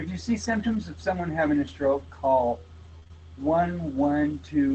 If you see symptoms of someone having a stroke call one-one-two